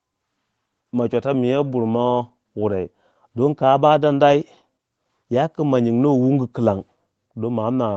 ma chwata man yo burmai wurei ding ka bama dandayi ya ku ma nyinu wei wungu kilang don ma amna